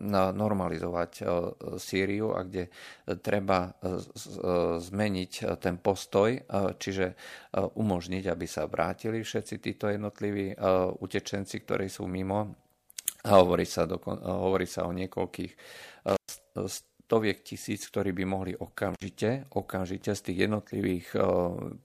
normalizovať Sýriu a kde treba E, zmeniť e, ten postoj, e, čiže umožniť, aby sa vrátili všetci títo jednotliví utečenci, ktorí sú mimo. A hovorí sa, dokon, hovorí sa o niekoľkých stoviek tisíc, ktorí by mohli okamžite, okamžite z tých jednotlivých e,